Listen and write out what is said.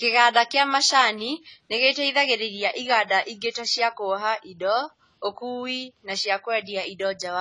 Kĩganda kĩa macani nĩgĩteithagĩrĩria iganda ingĩ ta cia kuoha indo, ũkui na cia kwendia indo nja